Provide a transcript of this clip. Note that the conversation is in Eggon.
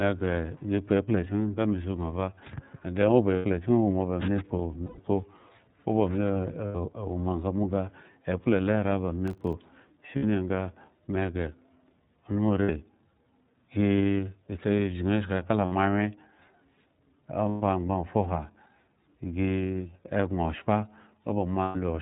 Me gre ya kpo ekplo kyen pa me skun eba then owo ba okplo kyen ewoma me kpo, owo ba lo ewo ba sambo ga ekplo la era ba me ekpo shine ga me gre anuri si sai eshin shen ka mo anwye oba anyba ful si agno oshpa owo ba moa alo